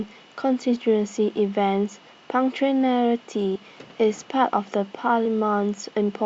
constituency events punctuality is part of the paramount